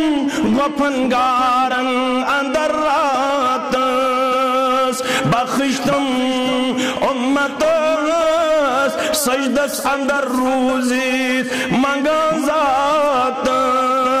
गफन गारन अंदर रात बख्श तुम उम्मतों सजदस अंदर रूजित मंगान जात